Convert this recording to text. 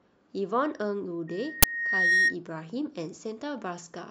Yvonne Ng Uhde Khalil Ibrahim and Santha Bhaskar